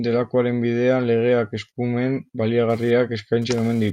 delakoaren bidean, legeak eskumen baliagarriak eskaintzen omen